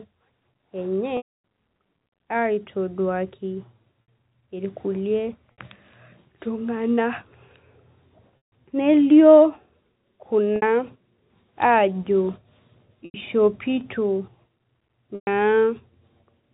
enye aitaduaki irkulie tunganak nelio kuna ajo ishopito naa